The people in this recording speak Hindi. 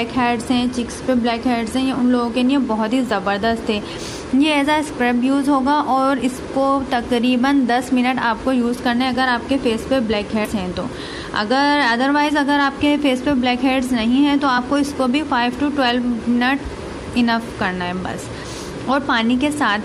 हेड्स हैं चिक्स पे ब्लैक हेड्स हैं ये उन लोगों के लिए बहुत ही ज़बरदस्त है ये एज आ स्क्रब यूज़ होगा और इसको तकरीबन 10 मिनट आपको यूज़ करना है अगर आपके फेस पे ब्लैक हेड्स हैं तो अगर अदरवाइज़ अगर आपके फेस पे ब्लैक हेड्स नहीं हैं तो आपको इसको भी 5 टू 12 मिनट इनफ करना है बस और पानी के साथ